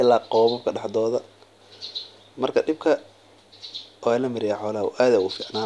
lamariya xoolaha aad ayeey ugu ficnanayaan,